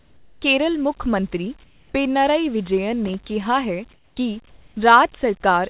ਕੇਰਲ ਮੁੱਖ ਮੰਤਰੀ ਪਿਨਾਰਯੀ ਵਿਜੇਯਨ ਨੇ ਕਿਹਾ ਹੈ ਕੀ ਰਾਜ ਸਰਕਾਰ